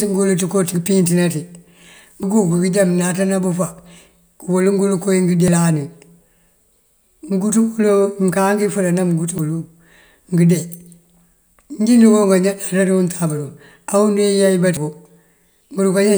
ţënko ţí ngëëmpínţëna ţí. Ngëguk kënjá mëënaţana bëfá këwël ngël koowí ngëëndeelan wí. Ngënguţ pul, mëënkáni përe amëguţ ngël ngëënde. Njí dukoonk ajá kara dí untab dun, á unú yeebá ţënko buruka já